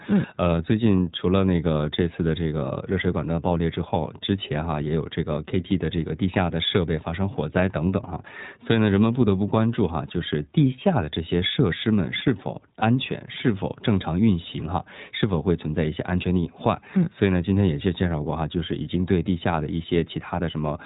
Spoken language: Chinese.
嗯，呃，最近除了那个这次的这个热水管道爆裂之后，之前哈也有这个 KT 的这个地下的设备发生火灾等等哈，所以呢，人们不得不关注哈，就是地下的这些设施们是否安全，是否正常运行哈，是否会存在一些安全的隐患。所以呢，今天也介介绍过哈，就是已经对地下的一些其他的什么